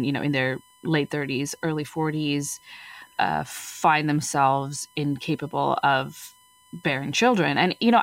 you know, in their late 30s, early 40s, uh, find themselves incapable of bearing children, and you know,